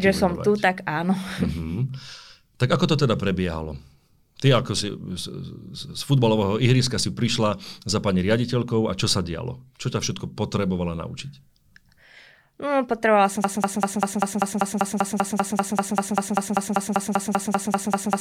som tu, tak áno. Uh-huh. Tak ako to teda prebiehalo? Ty ako si z, z futbalového ihriska si prišla za pani riaditeľkou a čo sa dialo? Čo ťa všetko potrebovala naučiť? No, potrebovala som pretože